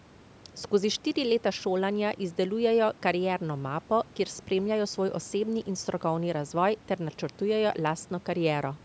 Skozi štiri leta šolanja izdelujejo Karierno mapo, kjer spremljajo svoj osebni in strokovni razvoj ter načrtujejo lastno kariero.